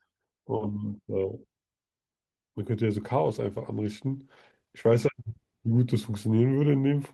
und äh, Man könnte ja so Chaos einfach anrichten. Ich weiß Mhm. halt nicht, wie gut das funktionieren würde in dem